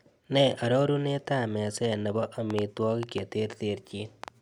Ne arorunetab meset ne po amitwogik cheterterchin